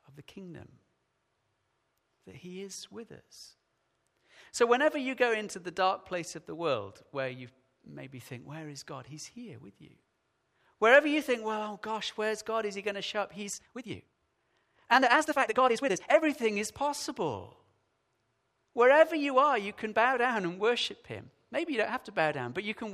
of the kingdom that He is with us. So, whenever you go into the dark place of the world where you maybe think, Where is God? He's here with you. Wherever you think, Well, oh gosh, where's God? Is He going to show up? He's with you. And that as the fact that God is with us, everything is possible. Wherever you are, you can bow down and worship Him. Maybe you don't have to bow down, but you can